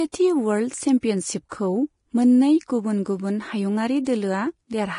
जिसेथि world चेम्पिअनशिपखौ मोननै गुबुन गुबुन हायुंआरि दोलोआ